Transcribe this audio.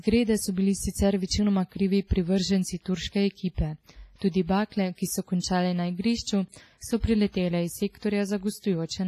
izgrede so bili sicer večinoma krivi privrženci turške ekipe, tudi bakle, ki so končale na igrišču, so priletele iz sektorja za gostujoče